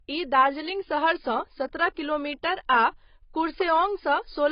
ई दार्जिलिंग शहरसँ सत्रह किलोमीटर आ कुर्सेओङसँ सोलह